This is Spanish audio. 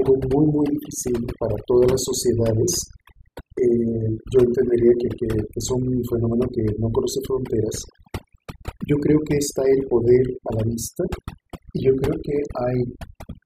algo muy, muy difícil para todas las sociedades, eh, yo entendería que, que, que es un fenómeno que no conoce fronteras, Yo creo que está el poder a la vista y yo creo que hay